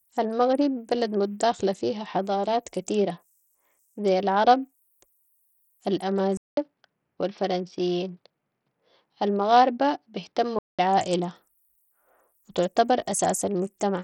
المغرب بلد متداخلة فيها حضارات كتيرة، زي العرب، ال امازيغ والفرنسيين. المغاربة بهتموا بالعائلة، تعتبر اساس المجتمع